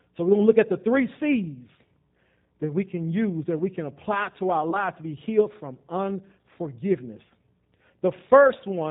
So we're going to look at the three C's that we can use, that we can apply to our life to be healed from unforgiveness. The first one